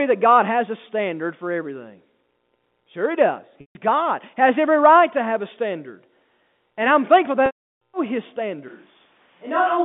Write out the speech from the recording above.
that God has a standard for everything? Sure, He does. God, has every right to have a standard. And I'm thankful that know His standards. And not only